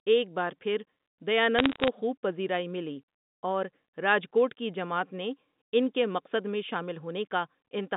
ایک بار پھر دیانند کو خوب پذیرائی مِلی اور راجکوٹ کی جماعت نے اِن کے مقصد میں شامل ہونے کا